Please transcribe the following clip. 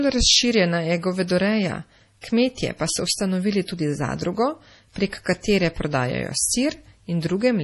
razširjena je govedoreja, kmetje pa so ustanovili tudi zadrugo, prek katere prodajajo sir in druge